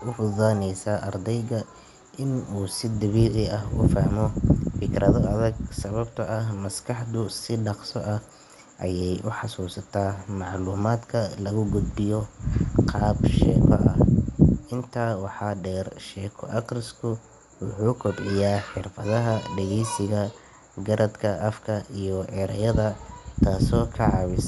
u fududaynaysaa ardayga in uu si dabiici ah u fahmo fikrado adag, sababtoo ah maskaxdu si dhakhso ah ayay u xasuusataa macluumaadka lagu gudbiyo qaab sheeko ah. Intaa waxaa dheer, sheeko akhrisku wuxuu kobciyaa xirfadaha dhageysiga, garaadka afka iyo ereyada, taasoo ka caawisa